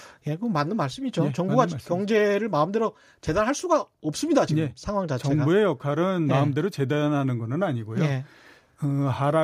예, 그 맞는 말씀이죠. 예, 정부가 맞는 경제를 마음대로 재단할 수가 없습니다. 지금 예. 상황 자체가. 정부의 역할은 예. 마음대로 재단하는 것은 아니고요. 예. 어, 하락을